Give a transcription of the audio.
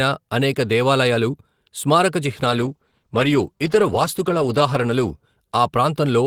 అనేక దేవాలయాలు, స్మారక చిహ్నాలు మరియు ఇతర వాస్తుకళ ఉదాహరణలు ఆ ప్రాంతంలో